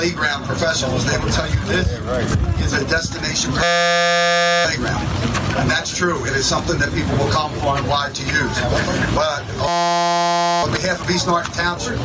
playground professionals, they will tell you this is a destination playground. And that's true. It is something that people will come for and why to use. But on behalf of East Norriton Township,